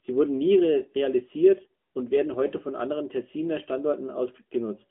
Sie wurden nie realisiert und werden heute von anderen Tessiner Standorten aus genutzt.